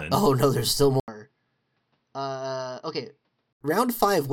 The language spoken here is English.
Oh no, there's still more. Uh, okay, round five. What